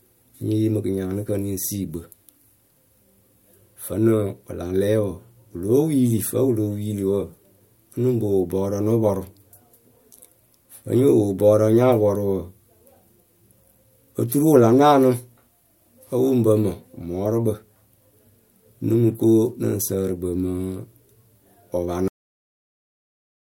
nɨ yeemɨ kɨnyaanɨkǝ nɨ ŋ sii kpɨ Vǝ́nɨ wɨ la lɛ wɔɔ, wɨ lóo wiili. vǝ́ wɨ lo wiili wɨ la lɛ wǝǝ nyɨ ŋ po wo bɔɔrǝ nɨ pɔrʊ Vǝ́ nyo wo bɔɔrǝ nya pɔrʊ wɔɔ oturu wɨ la naanɨ.,Ǝ wɨ ŋ pǝ mǝ mɔɔrʊkpǝ Nɨ mɨ ko nɨ mɨ sǝǝrɨ kpɨ mɨ wɨpanɨkpǝ